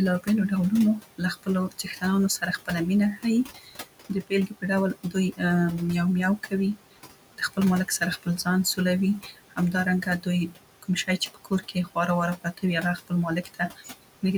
بیلابیلو ډولونو له خپلو ځښتنانو سره خپله مینه ښيي. د بیلګې په توګه دوی میو میو کوي، د خپل مالک سره خپل ځان سولوي. همدارنګه دوی کوم شی چې په کور کې خواره واره پراته وي، هغه خپل مالک ته نیږدې